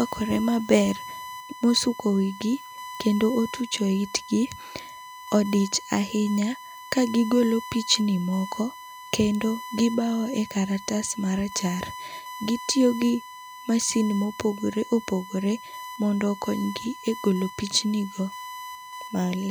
orwakre maber, mo osuko wigi ,kendo ma otucho itgi odich ahinya ka gi golo pichni moko kendo gi bao e karatas ma rachar. Gi tiyo gi masin ma opogore opogore mondo okony gi e golo pichni go maler